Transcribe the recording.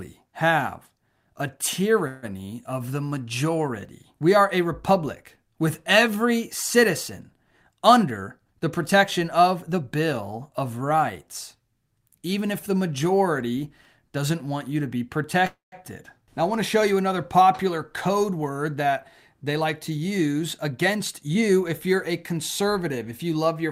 have a tyranny of the majority. We are a republic with every citizen under the protection of the Bill of Rights, even if the majority doesn't want you to be protected. Now, I want to show you another popular code word that they like to use against you if you're a conservative, if you love your